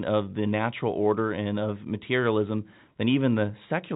of the natural order and of materialism than even the secular